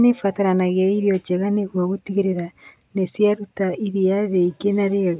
nĩ ibataraga irio njega nĩguo gũtigarĩra nĩ ciaruta iria rĩĩngĩ na rĩega.